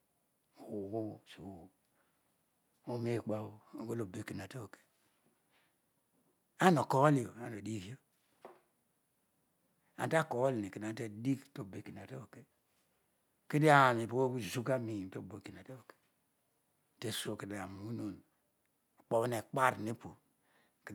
ughool obekena toke ana okool dio ana odighio anta kom uni kanta digh tobe kena toke kedio aani pobo uzughabion tobe kenatoke tesio kedio aani uru unon okpobho ne kpoi nepu kedio